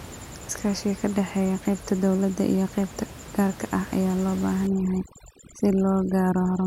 Iskaashiga ka dhexeeya qaybta dawladda iyo qaybta gaarka ah ayaa loo baahan yahay si loo gaaro horumar